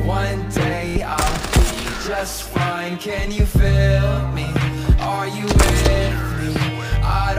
one day I'll be just fine Can you feel